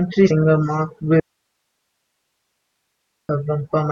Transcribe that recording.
Country singer Mark Wills album